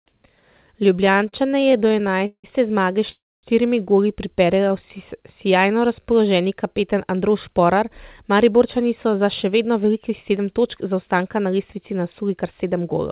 Ljubljančane je do enajste zmage s štirimi goli pripeljal sijajno razpoloženi kapetan Andraž Šporar, Mariborčani so za še vedno velikih sedem točk zaostanka na lestvici nasuli kar sedem golov.